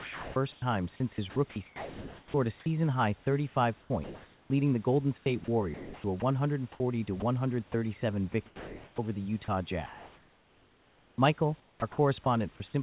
for the first time since his rookie season, scored a season high 35 points, leading the Golden State Warriors to a 140 137 victory over the Utah Jazz. Michael, our correspondent for Simply